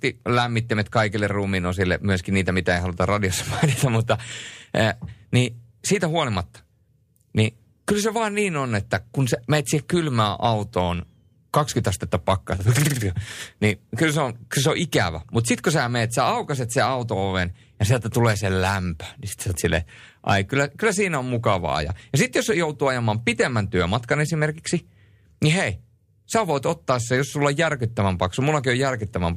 lämmittimet kaikille ruumiin osille, myöskin niitä, mitä ei haluta radiossa mainita, mutta ää, eh, niin siitä huolimatta, niin kyllä se vaan niin on, että kun se menet siihen kylmään autoon 20 astetta pakkaa, niin kyllä se on, kyllä se on ikävä. Mutta sitten kun sä menet, sä aukaset se auto-oven ja sieltä tulee se lämpö, niin sitten sä oot sille, ai kyllä, kyllä siinä on mukavaa. Ja, ja sitten jos joutuu ajamaan pitemmän työmatkan esimerkiksi, niin hei, sä voit ottaa se, jos sulla on järkyttävän paksu, mullakin on järkyttävän